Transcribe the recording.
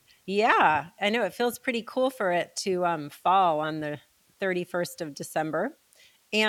Yeah, I know it feels pretty cool for it to um, fall on the 31st of December, and